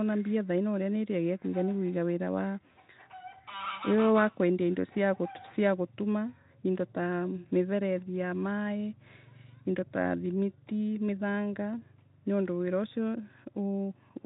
riragiria kuiga niniriragiria kuiga ninguiga wara ta wa uyu wa kwendia indo cia gutuma, indotamiverethi ya maii indo taa thimiti mithanga nondu wira ucio